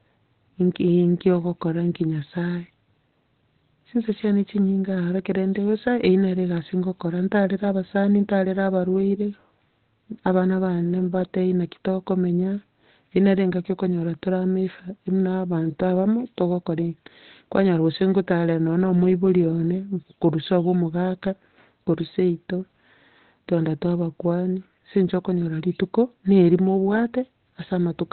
nki nki ogokora nki nyasae, chinsa chiane chinyinge aro ekere nde bosa, eyio nere egasi ngokora, ntarera abasani, ntarera abarwaire, abana bane mbatebie naki tokomenya, eri naro engaki okonyora tore amo efa, buna abanto abamo, togokora ek, kwanyora gose ngotarera nonya omoibori one, korwa sobo omogaka, korwa seito, twagenda twabakwania, ase eng'encho okonyora rituko na erimo obwate, ase amatuko